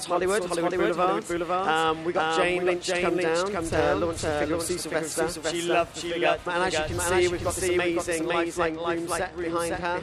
Madame Tussauds Hollywood, Hollywood Boulevard. Um, we got Jane Lynch to come down to launch the figure of Sue Sylvester. She loved the figure. And as you can see, we've got this amazing lifelike room set